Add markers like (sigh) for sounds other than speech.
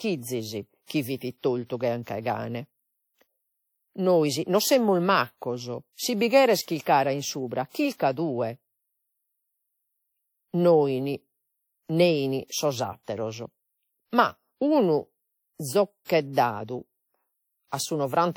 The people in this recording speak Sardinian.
connoschiazis chi fit tortu che anca 'e cane. Nois non semus maccos. Si bi cheres chircare a in subra chirca tue (hesitation) nein sos atteros. Ma unu zoccheddadu a su nonanta